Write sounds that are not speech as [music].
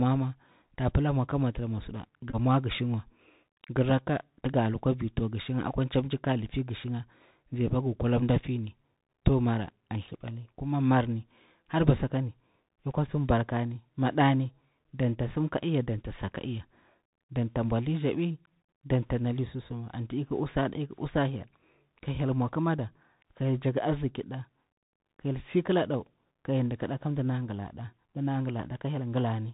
mwa ma tsa pila mwa ka mwa tira mwa suda, ga mwa ngi shingwa, nga lukwa vi tuwa ngi shigang apa ngi kula mda a fini. To marah tan thibali har basakani ya kwa sim barkani, maɗani dan ta sim ka iya, dan ta sa ka iya, dan ta bwali nzabi, dan ta nali susuma. Anti ik usuɗa, ik usa hyel, ka hyel mwa a kimada, ka hyel tsi ƙilaɗcu, ka hyel diki nda ka mdina ngilaɗa. [unintelligible]